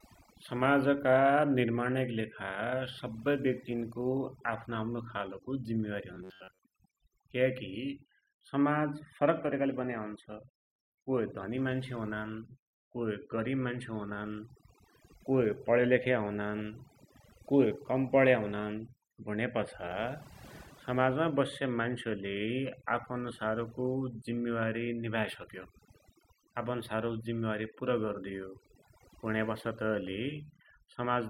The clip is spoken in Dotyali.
समाजका निर्माणकि लेखा सब्बै ब्याक्तिन्को आफ़्नो आफ्नो खालको जिम्मेवारी हुन्छ। क्याकी समाज फरक तरिकाले बनेको हुन्छ, कोइ धनि मान्सु हुनान, कोइ गरिब मान्सु हुनान, कोइ पड्यालेख्या हुनान, कोइ कम पढेका हुनान, भुण्यापाछा समाज मा बस्या मान्सले आफ अन्सारको जिम्मेवारी निभाई सक्यो, आफ अन्सारको जिम्मेवारी पुरा गरिदियो भुण्यापाछा तै ले समाज